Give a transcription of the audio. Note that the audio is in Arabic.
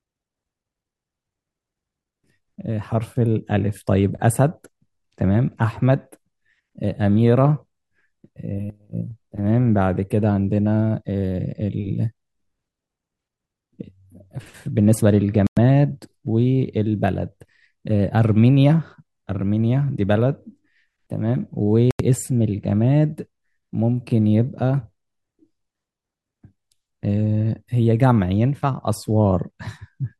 آه، حرف الألف طيب أسد تمام أحمد آه، أميرة آه، تمام بعد كده عندنا آه، ال... بالنسبة للجماد والبلد آه، أرمينيا أرمينيا دي بلد تمام واسم الجماد ممكن يبقى آه، هي جمع ينفع أسوار